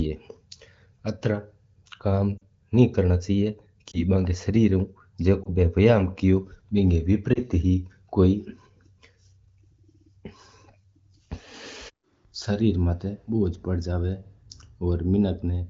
और कोई